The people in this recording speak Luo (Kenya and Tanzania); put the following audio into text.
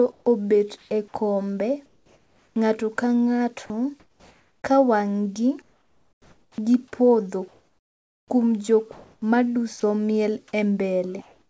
obet e kombe ng'ato ka ng'ato ka wang'gi dhi podho kuom jok maduso miel e mbele.